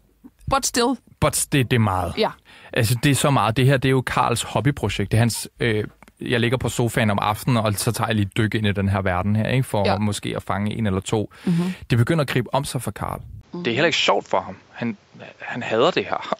But still. But det, det er meget. Ja. Altså, det er så meget. Det her, det er jo Karls hobbyprojekt. Det er hans... Øh, jeg ligger på sofaen om aftenen, og så tager jeg lige dyk ind i den her verden her, ikke? for ja. måske at fange en eller to. Mm-hmm. Det begynder at gribe om sig for Karl. Mm-hmm. Det er mhm. heller ikke sjovt for ham. Han, han hader det her.